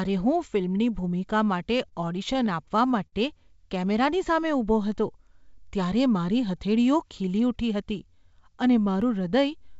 હું ફિલ્મની ભૂમિકા માટે ઓડિશન આપવા માટે કેમેરાની સામે ઊભો હતો ત્યારે મારી હથેળીઓ ખીલી ઊઠી હતી અને મારું હૃદય